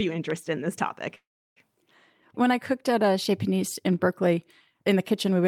you interested in this topic? When I cooked at a uh, Chez Panisse in Berkeley, in the kitchen, we would